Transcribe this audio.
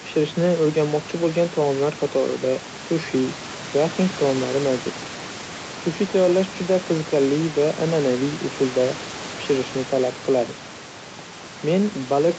pishirishni o'rganmoqchi bo'lgan taomlar qatorida sushi va hind taomlari mavjud. Sushi tayyorlash juda qiziqarli va an'anaviy usulda pishirishni talab qiladi. Men baliq